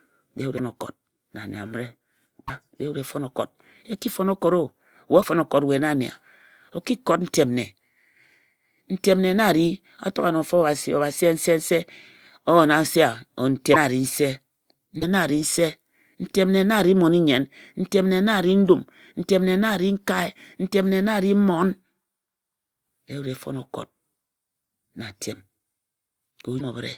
dee wut fon okot na ane a mǝre papa e ki fon. Okot o. We o fon okot we na nne a? o ki kot ntem nne. Ntem na a ri a tok ano mfa Obhasi Obhasi nse nse nse o yena nse a? Ntem na a ri nse. Ntem nne na ri mmom-i-nnyen, Nkom nne na a ri ndum Ntem nne na ri nkae. Ntem na a ri mmon. Dee wut e fon okot na atem. Ka ojimi obhǝre